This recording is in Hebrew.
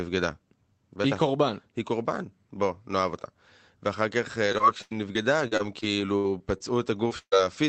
שנבגדה. בטח. היא קורבן. היא קורבן, בוא, נאהב אותה. ואחר כך אה, לא רק שהיא נבגדה, גם כאילו פצעו את הגוף שלה